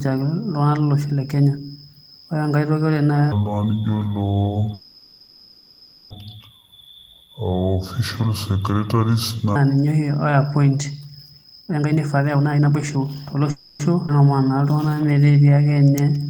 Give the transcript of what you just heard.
iltungana lolosho Le Kenya ore enkae toki ore nai iltungana nijo lo official secretaries naa ninye oshi oo appoint ore enkae nifaa pee eyawu nai naboishu tolosho nengamaa naa iltungana metaa etii akenye